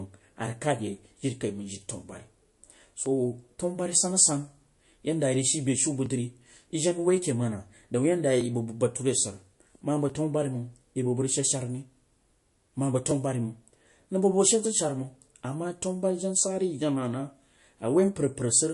a kad yei jirikaimanf jiri tanaburi, so tanubari sansan yinde i ras shi beshiu tag dri i jen woi ake mona dan yande ubeg bəg bature sidi ma bag tanaburi mang i bəbgo rag shef sharon? Ma bəg tanubari mang nəng bəbəg shad zəg shar məng ma tanubari jan jari jenhal nah a woimpar a persoər